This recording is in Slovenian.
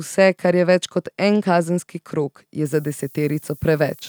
Vse, kar je več kot en kazenski krog, je za deseterico preveč.